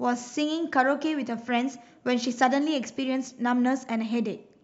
was singing karaoke with her friends when she suddenly experienced numbness and a headache